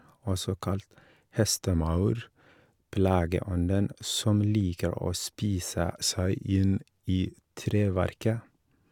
også kalt hestemaur, plageånden som liker å spise seg inn i treverket?